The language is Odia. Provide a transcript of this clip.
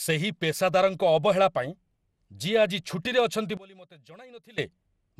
ସେହି ପେଷାଦାରଙ୍କ ଅବହେଳା ପାଇଁ, ଯିଏ ଆଜି ଛୁଟିରେ ଅଛନ୍ତି ବୋଲି ମୋତେ ଜଣାଇନଥିଲେ,